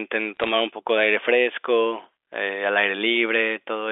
ten- tomar un poco de aire fresco, eh, al aire libre, todo